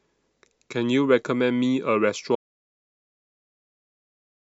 Can YOU recommend Me A Restaurant